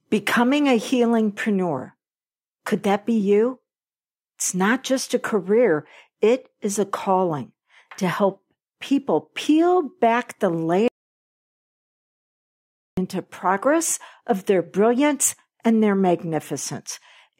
Becoming a healingpreneur. Could that be you? It's not just a career. It is a calling to help people peel back the layers into progress of their brilliance and their magnificence.